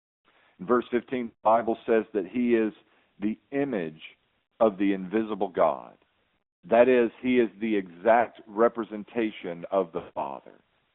In verse 15, Bible says that He is the image of the invisible God. That is, He is the exact representation of the Father.